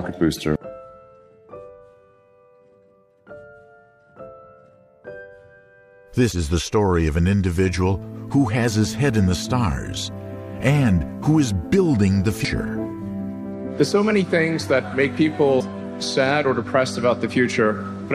rocket booster. This is the story of an individual who has his head in the stars and who is building the future. There's so many things that make people sad or depressed about the future, but